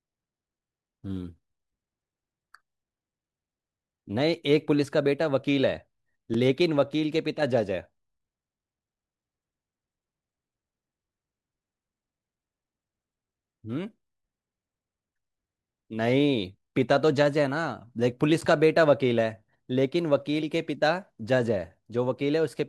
हम्म नहीं एक पुलिस का बेटा वकील है लेकिन वकील के पिता जज है हम्म नहीं पिता तो जज है ना लाइक पुलिस का बेटा वकील है लेकिन वकील के पिता जज है जो वकील है उसके